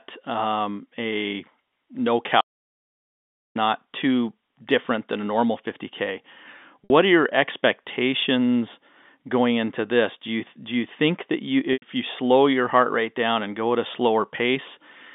um, a no calorie, not too different than a normal 50k. What are your expectations? going into this do you do you think that you if you slow your heart rate down and go at a slower pace